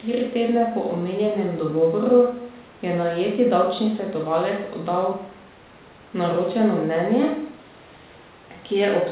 Štiri tedne po omenjenem dogovoru je najeti davčni svetovalec oddal naročeno mnenje, ki je